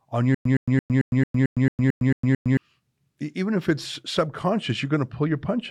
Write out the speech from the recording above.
on your even if it's subconscious. You're going to pull your punches.